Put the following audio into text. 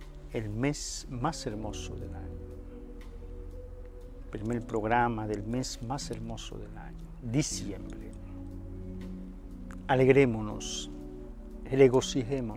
el mes más hermoso del año. primer programa del mes más hermoso del año, diciembre. Alegrémonos, regocijémonos,